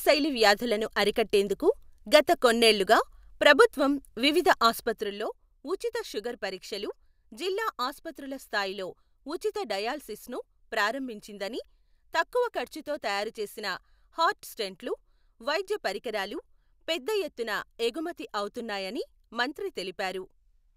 వ్యాధులను అరికట్టేందుకు గత కొన్నేళ్లుగా ప్రభుత్వం వివిధ ఆసుపత్రుల్లో ఉచిత షుగర్ పరీక్షలు, జిల్లా ఆసుపత్రుల స్థాయిలో ఉచిత డయాలసిస్ను ప్రారంభించిందని, తక్కువ ఖర్చుతో తయారు చేసిన హార్ట్ స్టెంట్లు, వైద్య పరికరాలు పెద్దఎత్తున ఎగుమతి అవుతున్నాయని మంత్రి తెలిపారు.